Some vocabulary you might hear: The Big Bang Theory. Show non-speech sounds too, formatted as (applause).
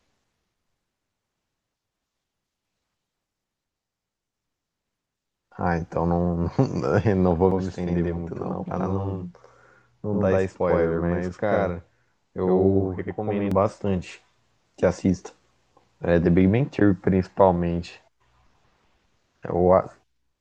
Ah, então não, (laughs) não, não vou me estender muito não, pra não, não dar spoiler, mas cara, eu recomendo bastante que assista. É The Big Bang Theory principalmente. Eu a-